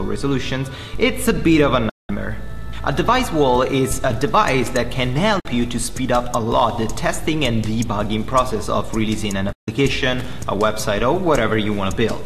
resolution, it's a bit of a nightmare. A device wall is a device that can help you to speed up a lot the testing and debugging process of releasing an application, a website or whatever you want to build.